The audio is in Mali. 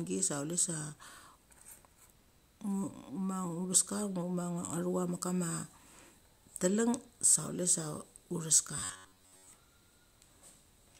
tingi sa chule sa uma uthes ka de ngo thu cha mek kama teleng sa chule sa uthes ka.